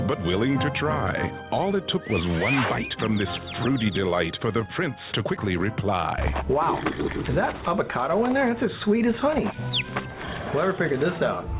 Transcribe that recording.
but willing to try. All it took was one bite from this fruity delight for the prince to quickly reply. Wow, is that avocado in there? That's as sweet as honey. Whoever figured this out,